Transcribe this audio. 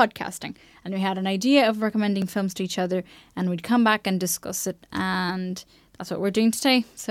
podcasting and we had an idea of recommending films to each other, and we'd come back and discuss it, and that's what we're doing today.